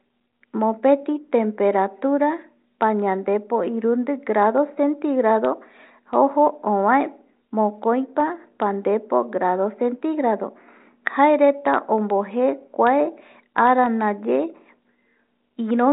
mopeti temperatura pañandepo irundi grado centígrado ojo ovae mokoipa pandepo grado centígrado jaereta ombojee kuae ara ndaye